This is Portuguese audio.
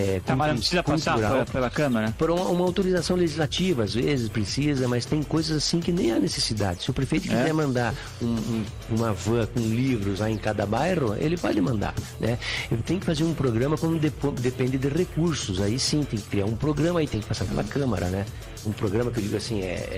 É, tá, mas não precisa passar pela, pela Câmara? Por uma, uma, autorização legislativa, às vezes precisa, mas tem coisas assim que nem há necessidade. Se o prefeito é? quiser é. mandar um, um, uma van com livros lá em cada bairro, ele pode mandar. Né? Ele tem que fazer um programa como depende de recursos. Aí sim, tem que criar um programa, aí tem que passar pela Câmara, né? Um programa que eu digo assim é.